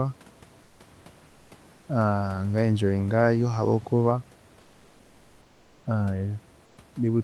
nga enjoyingayu habokuba nibu